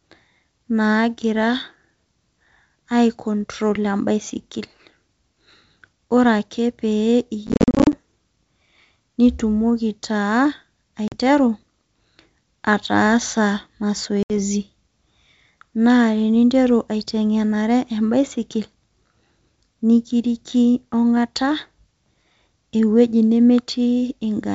nagira aicontrol embaisikil . Ore ake pee iyiolou , nitumoki taa aiteru ataasa mazoezi naa teninteru aitengenare embaisikil nikiriki ongata ewueji nemetii